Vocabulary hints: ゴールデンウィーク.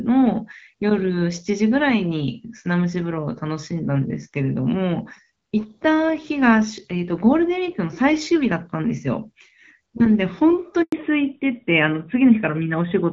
の夜7時ぐらいに砂蒸し風呂を楽しんだんですけれども行った日が、えーと、ゴールデンウィークの最終日だったんですよ。なんで本当空いててあの次の日からみんなお仕事